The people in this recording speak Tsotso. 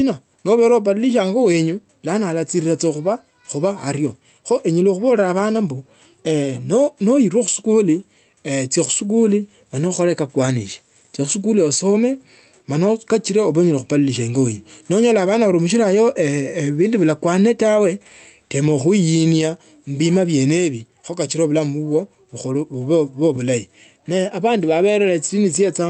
shina nawenya ubadilishenge shio wenye bulana ulachirira khuba ario kao enyola khobola abana noilwe khusi kalu chia khusiluli nokhole kwa kuainishe esikulj asome mano kachile ibe unyala khubadilisha ingo ayo. Nonyola abana bonomishila ebindu bilakwame tawe nekhuninia mumima kyene hiyo kho kachile bulamu bubwo khukhole ba be bulayi abandu babele chisimu chiyecha